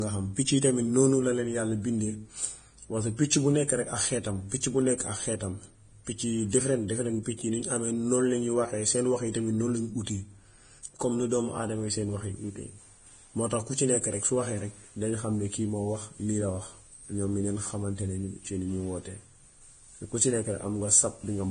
ko xam. Picc tamit noonu la leen yàlla bindee. Waxi picc bu nekk rekk ak xeetam picc bu nekk ak xeetam; picc yi def ren def ren. Picc yi niñ amee noon lañuy waxee. Seen wax yi itam noon lañ uutee comme ni doomu aadama yi seen wax yi uutee. Moo tax ku ci nekk, su waxee rekk dañ xam ne kii moo wax, lii la wax. Ñoom dinañ xamantane ci ni ñuy wootee. Ku ci nekk am nga sab bi nga